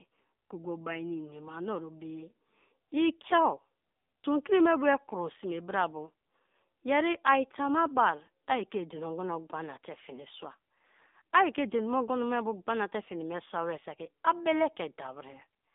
kugbo bai ne nema-a ani orube-e ikiao tomkri me bu kro sme bra mo yeri ai tama ba ike edeni ogono gbana te fini soa, ai ke edeni me ogono gbana te fini soa were saki a bele ke da were,